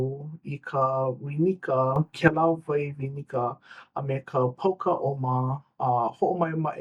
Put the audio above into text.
i ka winika kēlā wai winika a me ka pauka ʻoma e hoʻomaʻemaʻe